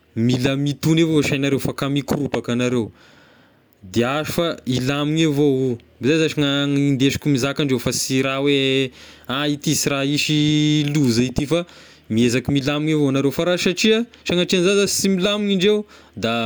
mila mitogny avao saignareo fa ka mikoropaka agnareo, diaso fa ilamigny avao io, zay zashy na- ny indesiko mizaka andreo fa sy raha hoe: ah ity sy raha hisy loza ity fa miezaky milamy avao nareo fa raha satria- sanatria zashy zagny sy milamigna indreo da